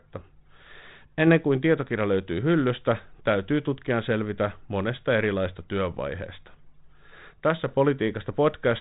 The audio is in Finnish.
Ennen kuin tietokirja löytyy hyllystä, täytyy tutkijan selvitä monesta erilaista työvaiheesta. Tässä politiikasta podcastissa